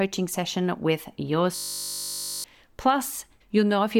coaching session with yours Plus, You'll know if